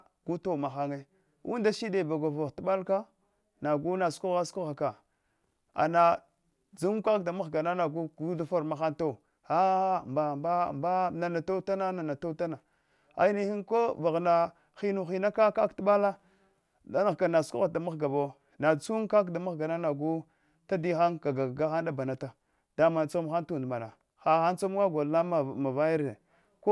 gutaumahannye unde shiɗe bagwa vogh tabalka nagu nasukoghka, nasukoghka gna dzun kaka damghga gufor mahan lau, a mɓa, mɓa nana tautana nana tautana ainihim kovaghana hinan hinka laɓala vita nghaka nasukogh danghga bo, natsun kak da mghga, nagu tadiya han, gagga gagga han da ɗabanata dama tsom han tu umta mana, hahan tsom unda golna mavayare